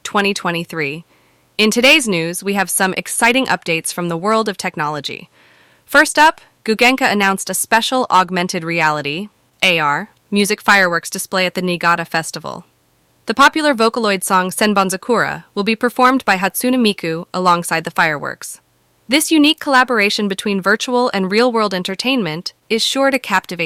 2023. In today's news, we have some exciting updates from the world of technology. First up, Gugenka announced a special augmented reality AR music fireworks display at the Niigata Festival. The popular Vocaloid song Senbonzakura will be performed by Hatsune Miku alongside the fireworks. This unique collaboration between virtual and real-world entertainment is sure to captivate